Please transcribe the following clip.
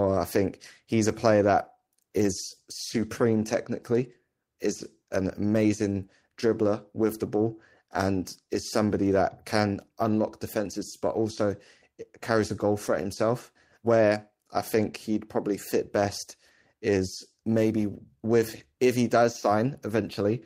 Aouar. I think he's a player that is supreme technically, is an amazing dribbler with the ball, and is somebody that can unlock defenses, but also carries a goal threat himself. Where I think he'd probably fit best is maybe with if he does sign eventually,